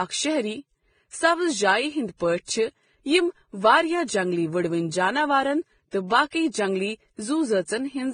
اکھ شہری سبز جایہِ ہنٛدۍ پٲٹھۍ چھِ یم واریاہ جنگلی وٕڑوٕنۍ جاناوارن تہٕ باقی جنگلی زُو زٲژَن ہنٛزٕ